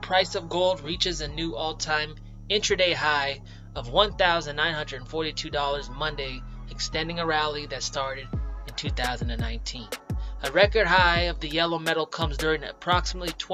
price of gold reaches a new all time intraday high of $1,942 Monday, extending a rally that started in 2019. A record high of the yellow metal comes during an approximately